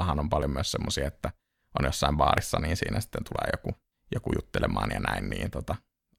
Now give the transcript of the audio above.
on paljon myös semmoisia, että on jossain baarissa, niin siinä sitten tulee joku, joku juttelemaan ja näin, niin tota,